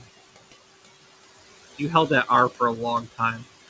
You held that R for a long time.